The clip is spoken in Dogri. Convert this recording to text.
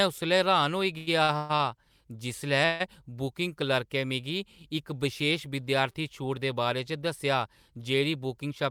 उसलै र्‌हान होई गेआ हा जिसलै बुकिंग क्लर्कै मिगी इक बशेश विद्यार्थी छूट दे बारे च दस्सेआ जेह्ड़ी बुकिंग शा